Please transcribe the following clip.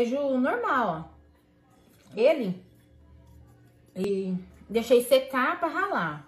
normal, ó. ele e deixei secar pra ralar.